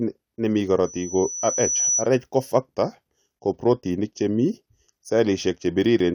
nemii korotik koo Rh.Rh factor ko protinik chemii cellisiek chebiriren